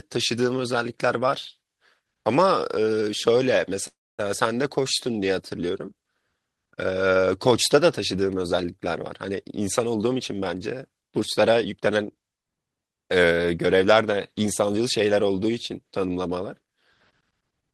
taşıdığım özellikler var. Ama e, şöyle mesela sen de koçtun diye hatırlıyorum. E, koçta da taşıdığım özellikler var. Hani insan olduğum için bence burçlara yüklenen e, görevler de insancıl şeyler olduğu için tanımlamalar.